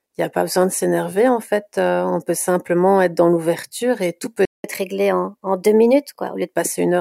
il n'y a pas besoin de s'énerver en fait. on peut simplement être dans l'ouverture et tout peut être réglé en, en, deux minutes quoi, au lieu de passer une heure